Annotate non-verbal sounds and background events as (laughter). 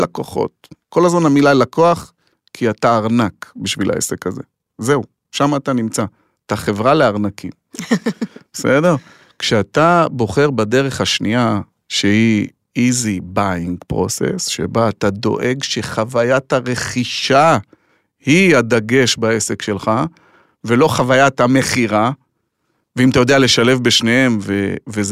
לקוחות. כל הזמן המילה לקוח, כי אתה ארנק בשביל העסק הזה. זהו, שם אתה נמצא. אתה חברה לארנקים. (laughs) בסדר? כשאתה בוחר בדרך השנייה, שהיא easy buying process, שבה אתה דואג שחוויית הרכישה היא הדגש בעסק שלך, ולא חוויית המכירה, ואם אתה יודע לשלב בשניהם, ו, וזה